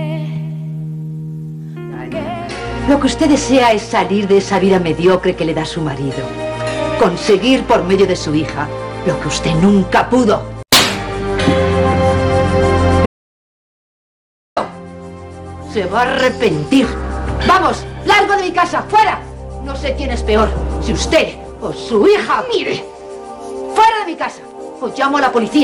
Lo que usted desea es salir de esa vida mediocre que le da su marido. Conseguir por medio de su hija lo que usted nunca pudo. Se va a arrepentir. Vamos, largo de mi casa, fuera. No sé quién es peor, si usted o su hija. Mire. Fuera de mi casa. O llamo a la policía.